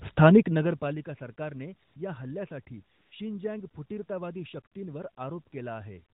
स्थानिक नगरपालिका सरकारने या हल्ल्यासाठी 'शिंजँग फुटीरतावादी शक्तींवर' आरोप केला आहे.